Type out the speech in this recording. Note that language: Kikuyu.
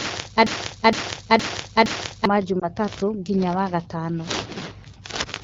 Andũ kuma jumatatũ nginya wagatano.